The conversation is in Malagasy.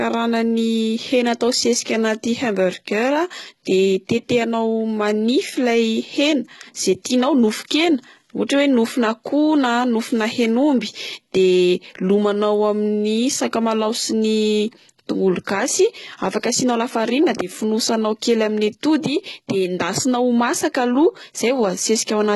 ny hena atao sesika anaty hamburgers a de tetehanao manify ilay hena ze tianao nofo-kena ohatra oe nofona akoho na nofona hen'omby de lomanao amin'ny sakamalaho sy ny tongolo gasy afaka asianao lafarinina de fonosanao kely amin'ny atody de endasina ho masaka aloha zay vao asesika ao